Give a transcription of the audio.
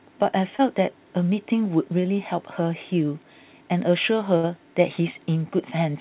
but I felt that a meeting would really help her heal and assure her that he's in good hands